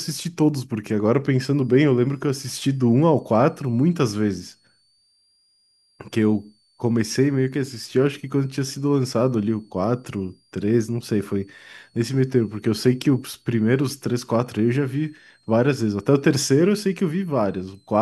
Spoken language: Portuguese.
assisti todos, porque agora pensando bem, eu lembro que eu assisti do um ao 4 muitas vezes. Que eu comecei meio que a assistir, eu acho que quando tinha sido lançado ali o 4 3 não sei, foi nesse meio termo, porque eu sei que os primeiros 3 4 aí eu já vi várias vezes. Até o terceiro eu sei que eu vi várias, o